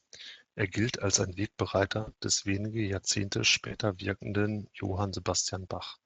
Er gilt als ein Wegbereiter des wenige Jahrzehnte später wirkenden Johann Sebastian Bach.